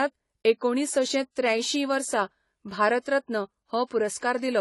एकुणीसशें त्र्यांशीं वर्सा भारत रत्न हो पुरस्कार दिल्लो.